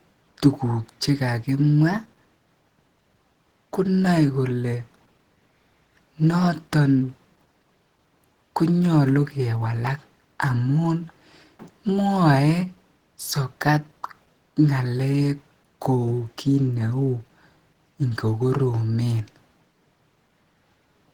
tukuk chekakimwa konoe kolee noton konyolu kewalak amun mwoe sokat ngalek kouu kiit neuu ngokoromen.